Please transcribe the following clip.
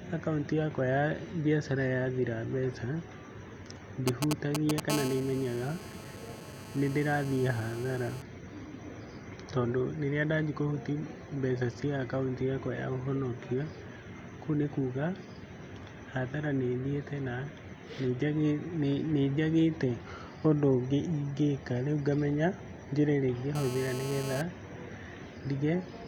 akaunti yakwa ya mbiacara yathira mbeca ndihutagia kana nĩmenyaga nĩndĩrathiĩ hathara tondũ rĩrĩa ndanji kũhuti mbeca cia akunti yakwa ya ũhonokia, kũu nĩ kuga hathara nĩthiĩte na nĩnjagĩte ũndũ ũngĩ ingĩka rĩu ngamenya njĩra ĩrĩa ingĩhũthĩra nĩgetha ndige